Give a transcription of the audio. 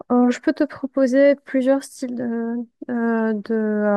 euh, je peux te proposer plusieurs styles de, euh, de, euh,